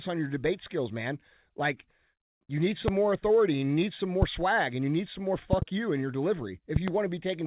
on your debate skills, man. Like you need some more authority, and you need some more swag, and you need some more fuck you in your delivery if you want to be taken